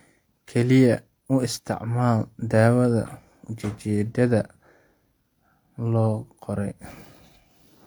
Kaliya u isticmaal daawada ujeeddadeeda loo qoray.